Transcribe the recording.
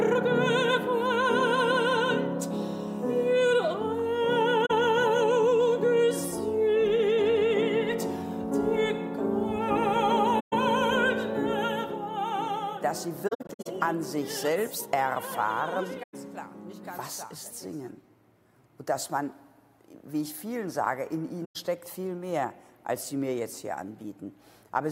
was sie wirklich an sich selbst erfahren, was ist Singen. Und dass man, wie ich vielen sage, in ihnen steckt viel mehr, als sie mir jetzt hier anbieten. Aber